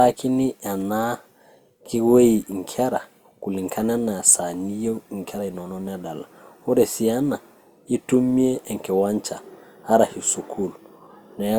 kelaakini ena kiwei inkera kulingana enaa esaa niyieu inkera inonok nedala ore sii ena itumie enkiwanja arashu sukul neku